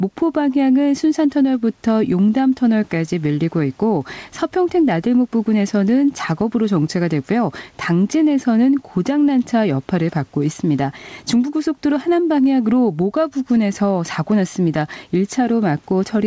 목포 방향은 순산터널부터 용담터널까지 밀리고 있고 서평택 나들목 부근에서는 작업으로 정체가 되고요. 당진에서는 고장난 차 여파를 받고 있습니다. 중부고속도로 하남 방향으로 모가 부근에서 사고 났습니다. 1차로 막고 처리